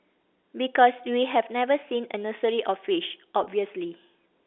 because we have never seen a nursery of fish obviously